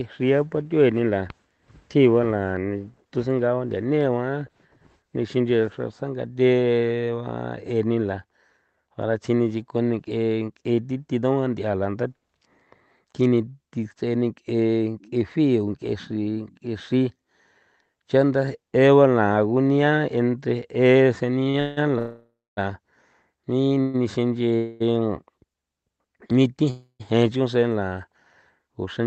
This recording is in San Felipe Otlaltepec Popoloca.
xri'a pathue ni la thji gua la thusinga ba nthane gua nixi nche xra sangathe ba e ni la ja ra tsji ni sikon ni k'e nk'e thi thi duan nthi'a la nda thji ni thits'e ni ke'e nk'e fiu ng'e xri ng'e xri chan nda e guala gunia entre ese nia la ini sinche ni thi jen chusen la o xra